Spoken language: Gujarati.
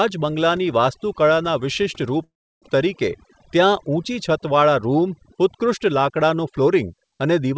રાજ બંગલાની વાસ્તુકળાના વિશિષ્ટ રૂપ તરીકે, ત્યાં ઊંચી છતવાળા રૂમ, ઉત્કૃષ્ટ લાકડાનું ફ્લોરિંગ અને